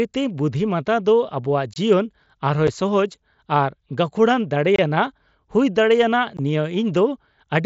ᱠᱨᱤᱛᱛᱤᱢ ᱵᱩᱫᱫᱷᱤᱢᱚᱛᱛᱟ ᱫᱚ ᱟᱵᱚᱣᱟᱜ ᱡᱤᱭᱚᱱ ᱟᱨᱦᱚᱸᱭ ᱥᱚᱦᱚᱡ ᱟᱨ ᱜᱟᱹᱠᱷᱩᱲᱟᱱ ᱫᱟᱲᱮᱭᱟᱱᱟᱜ ᱦᱩᱭ ᱫᱟᱲᱮᱭᱟᱱᱟᱜ ᱱᱤᱭᱟᱹ ᱤᱧ ᱫᱚ